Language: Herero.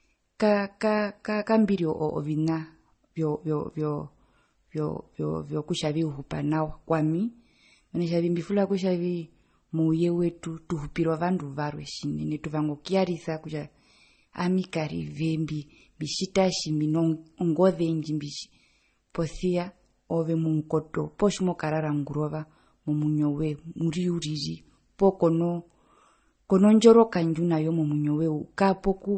Kaa ka ka kambiri ovina vyo kutja vyo vyo vyokutjanai uhupa nawa kwami, mena kutjanai mbifula lutja nai mouye wetu tuhupira ovandu varwe tjinene tuvanga okuyarisa kutja aami karive mbitjita tji mbino ngoze ndji mbi posia ove moukoto poo tjimokarara ngurova momwyinyo woye muri uriri poo konoo konndjoroka ndjiunayo momwinyo woye ukara